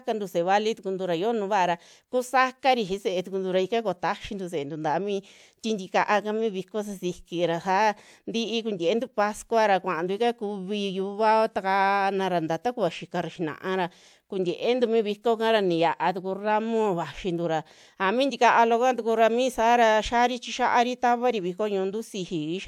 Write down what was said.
takantu se'e vali tukuntu ra xio nuu va'ara kusakari xii se'e tukuntura ika koo taxintu se'entu taa mi ti'i ntikaa ka mi viko sasiki ra saa ntii kuntientu pascua ra kuaantu ika kuvi yiuvao takaanara, ntaa takuva xikara xinaa ra kuntieentu mi viko kara niyaa tuku ramo vaxintu ra aa mi ntika looka tuku ra misaa ra xiari chixaari tavari viko ñu'untu siji